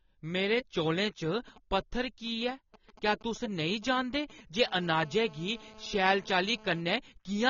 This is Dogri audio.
मेरे चौलें च पत्थर की ऐ? क्या तुस नेईं जानदे जे अनाजै गी शैल चाल्ली कन्नै किʼयां